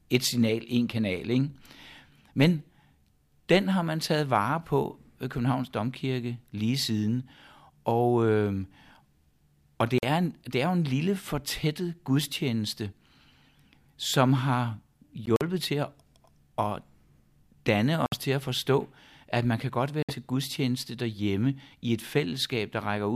et signal, en kanal. Ikke? Men den har man taget vare på ved Københavns Domkirke lige siden. Og, øh, og det, er en, det er jo en lille fortættet gudstjeneste, som har hjulpet til at, at danne os til at forstå, øh, at man kan godt være til gudstjeneste derhjemme i et fællesskab, der rækker ud